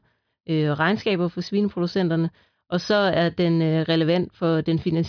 øh, og regnskaber for svineproducenterne. Og så er den øh, relevant for den finansielle